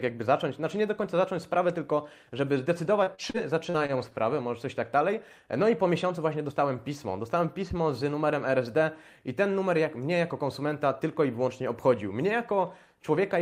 jakby zacząć, znaczy nie do końca zacząć sprawę, tylko żeby zdecydować, czy zaczynają sprawę, może coś tak dalej. No i po miesiącu właśnie dostałem pismo. Dostałem pismo z numerem RSD i ten numer jak, mnie jako konsumenta tylko i wyłącznie obchodził. Mnie jako człowieka